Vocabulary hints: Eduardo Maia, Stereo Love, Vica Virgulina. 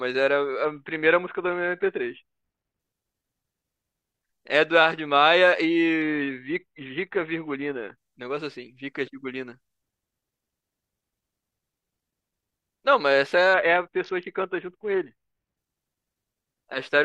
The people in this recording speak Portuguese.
mas era a primeira música do meu mp três. Eduardo Maia e Vi- Vica Virgulina. um Negócio assim, Vica Virgulina. Não, mas essa é é a pessoa que canta junto com ele. A Stereo